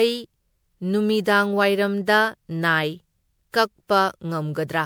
ꯑꯩ ꯅꯨꯃꯤꯗꯥꯡ ꯋꯥꯏꯔꯝꯗ ꯅꯥꯏ, ꯀꯛꯄ ꯉꯝꯒꯗ꯭ꯔꯥ?